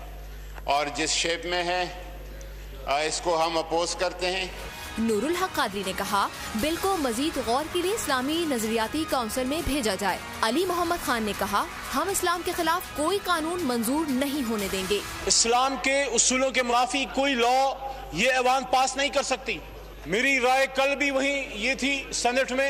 اور جس شیپ میں ہے اس کو ہم اپوز کرتے ہیں نور الحق قادری نے کہا بل کو مزید غور کے لیے اسلامی نظریاتی کاؤنسل میں بھیجا جائے علی محمد خان نے کہا ہم اسلام کے خلاف کوئی قانون منظور نہیں ہونے دیں گے اسلام کے اصولوں کے معافی کوئی لا یہ ایوان پاس نہیں کر سکتی میری رائے کل بھی وہی یہ تھی سینٹ میں